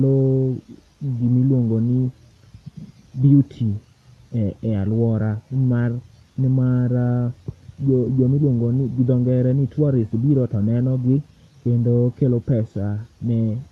gimiluongo ni beauty e e alwora nimar nimar uuh jo jo milwongo ni gidho ngere ni tourist biro to nenogi kendo kelo pesa ne